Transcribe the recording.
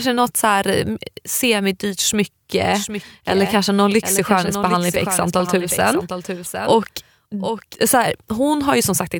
något så eh, semidyrt smycke eller kanske någon lyxig skönhetsbehandling för x antal tusen. Och så här, hon har ju som sagt